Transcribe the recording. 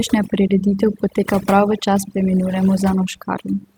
Letošnja prireditev poteka prav v čast preminulemu Zanoškarju.